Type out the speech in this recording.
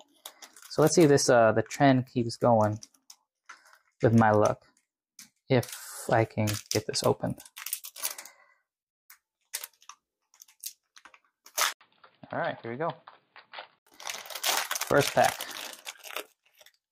So let's see if this, uh, the trend keeps going with my luck. If if I can get this open. All right, here we go. First pack.